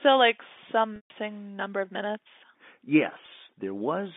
still like some missing number of minutes. Yes, there was